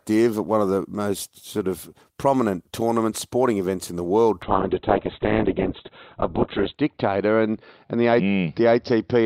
at one of the most sort of prominent tournament sporting events in the world, trying to take a stand against a butcherous dictator, and and the mm. the ATP